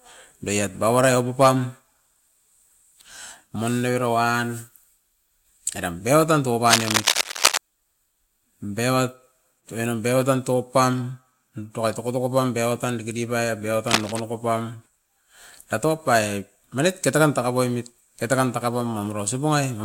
beiet babarai opupam. Mone uruain kadam deodan teko paniomit, beiot tuwanem beioton taupan tokotoko pan beio tan dikidiki baiot beio tan tokotoko pam katok paiai manit ketakan taka poimit. Ketakan taka pam amiro ausip ungai,